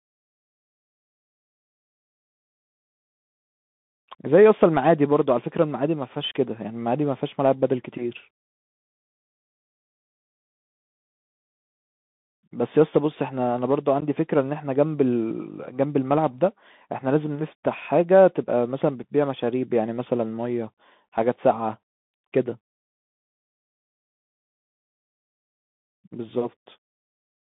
زي يسطا المعادي برضو على فكرة المعادي ما فيهاش كده يعني المعادي ما فيهاش ملاعب بدل كتير بس يسطا بص احنا انا برضو عندي فكرة ان احنا جنب ال... جنب الملعب ده احنا لازم نفتح حاجة تبقى مثلا بتبيع مشاريب يعني مثلا مية حاجات ساقعة كده بالظبط